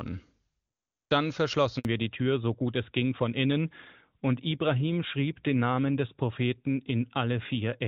Dann verschlossen wir die Tür so gut es ging von innen und Ibrahim schrieb den Namen des Propheten in alle vier